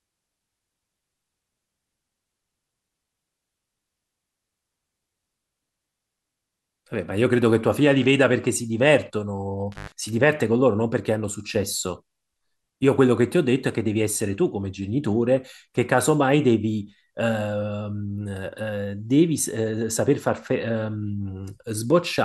Vabbè, ma io credo che tua figlia li veda perché si divertono, si diverte con loro, non perché hanno successo. Io quello che ti ho detto è che devi essere tu come genitore, che casomai devi, ehm, eh, devi eh, saper far fe- ehm, sbocciare